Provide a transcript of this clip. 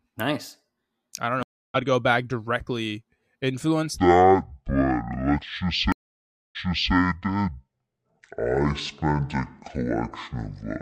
Nice. I don't know Podgo bag directly influenced that, but let's just say it did. I spent a collection of,